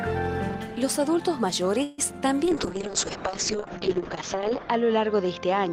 Los adultos mayores también tuvieron su espacio en UCASAL a lo largo de este